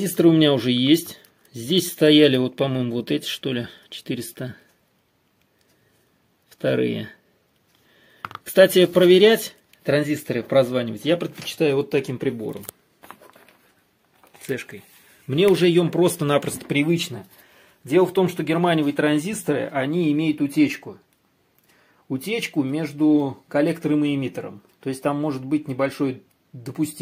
транзисторы у меня уже есть. Здесь стояли, вот, по-моему, вот эти, что ли, 400 старые. Кстати, проверять транзисторы, прозванивать я предпочитаю вот таким прибором. Цешкой. Мне уже ем просто-напросто привычно. Дело в том, что германиевые транзисторы, они имеют утечку. Утечку между коллектором и эмиттером. То есть там может быть небольшое допустимое